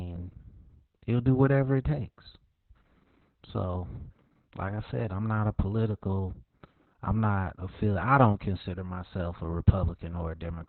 mean, he'll do whatever it takes. So, like I said, I'm not a political I'm not feel. I don't consider myself a Republican or a Democrat.